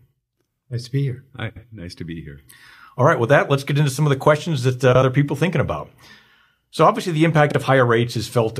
Nice to be here. Hi, nice to be here. All right, with that, let's get into some of the questions that uh, other people are thinking about. So obviously the impact of higher rates is felt